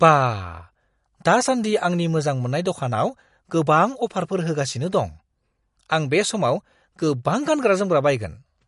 बा! दासानदि आंनि मोजां मोन्नाय दखानाव गोबां अफारफोर होगासिनो दं। आं बे समाव गोबां गानग्रा-जोमग्रा बायगोन।